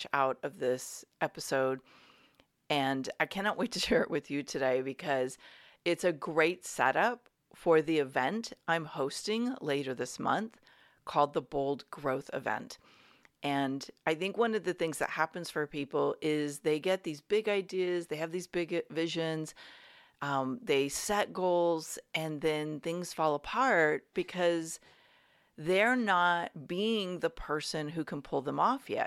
out of this episode, and I cannot wait to share it with you today because it's a great setup for the event I'm hosting later this month called the Bold Growth Event. And I think one of the things that happens for people is they get these big ideas, they have these big visions, um, they set goals, and then things fall apart because they're not being the person who can pull them off yet.